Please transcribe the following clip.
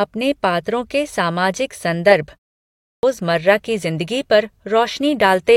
अपने पात्रों के सामाजिक संदर्भ रोजमर्रा की जिंदगी पर रौशनी डालते